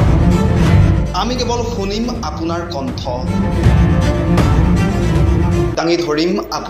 আমি কেৱল শুনিম আপোনাৰ কণ্ঠ দাঙি ধৰিম